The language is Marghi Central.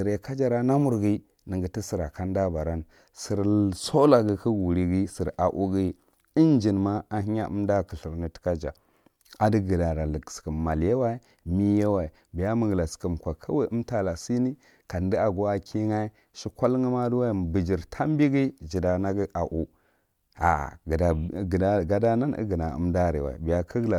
jarye ka jar ana mur ghi nege tisira kam umɗa a bar an sira sola ka ngha wuri gheh siru au kgeh ingenma a heya unɗa khuthuring toka ja aɗi gatala sikum maɗyewa me yewa biya ma ngaha sikum ko umtala sine kamɗu agaw a kiyga shikol ugha ma aɗuwai biyar tambighi jata naghe a u ar gaɗa non ughana a unva are wa beya ka ngha la